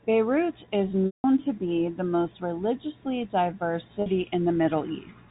Beirut is known to be the most religiously diverse city in the Middle East.